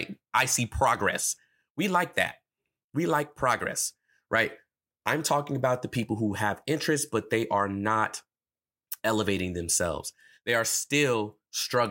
i see progress we like that we like progress, right? I'm talking about the people who have interests, but they are not elevating themselves. They are still struggling